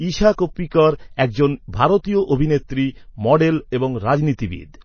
ইশা কোপ্পিকর একজন ভারতীয় অভিনেত্রী, মডেল এবং রাজনীতিবিদ।